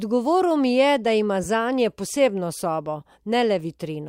Odgovoril mi je, da ima zanje posebno sobo, ne le vitrino.